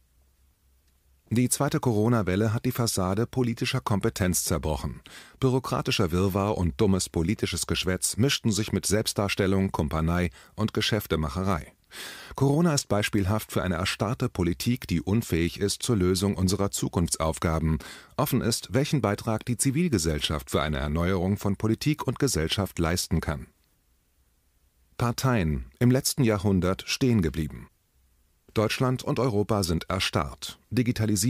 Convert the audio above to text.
Die zweite Corona-Welle hat die Fassade politischer Kompetenz zerbrochen. Bürokratischer Wirrwarr und dummes politisches Geschwätz mischten sich mit Selbstdarstellung, Kumpanei und Geschäftemacherei. Corona ist beispielhaft für eine erstarrte Politik, die unfähig ist zur Lösung unserer Zukunftsaufgaben. Offen ist, welchen Beitrag die Zivilgesellschaft für eine Erneuerung von Politik und Gesellschaft leisten kann. Parteien im letzten Jahrhundert stehen geblieben. Deutschland und Europa sind erstarrt. Digitalisierung,